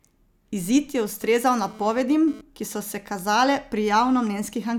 Izid je ustrezal napovedim, ki so se kazale pri javnomnenjskih